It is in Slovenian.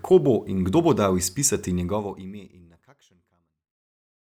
Kako bo in kdo bo dal izpisati njegovo ime in na kakšen kamen?